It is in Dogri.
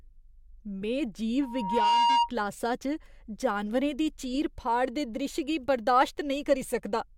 में जीव विज्ञान दी क्लासा च जानवरें दी चीर फाड़ दे द्रिश्श गी बर्दाश्त नेईं करी सकदा।